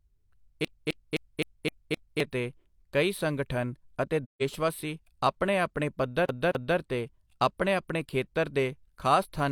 ਤੇ ਕਈ ਸੰਗਠਨ ਅਤੇ ਦੇਸ਼ਵਾਸੀ ਆਪਣੇ ਆਪਣੇ ਪੱਧਰ ਤੇ ਆਪਣੇ ਆਪਣੇ ਖੇਤਰ ਦੇ ਖਾਸ ਸਥਾਨਾਂ